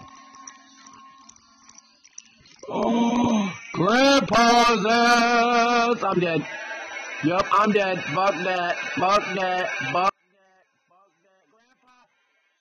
Oh, Grandpa's ass! I'm dead. Yep, I'm dead. Fuck that. Fuck that. Fuck